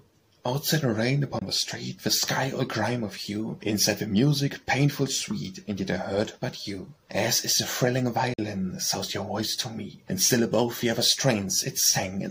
Outside the rain upon the street, the sky all grime of hue. Inside the music, painful sweet, and yet I heard but you. As is the thrilling violin, sounds your voice to me, and still above the other strains it sang in